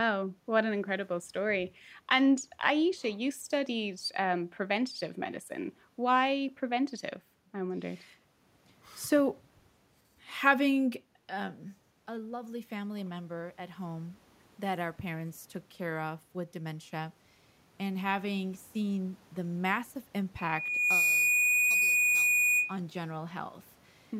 Wow, what an incredible story. And Ayesha, you studied um, preventative medicine. Why preventative? I wondered. So, having um, a lovely family member at home that our parents took care of with dementia, and having seen the massive impact of public health on general health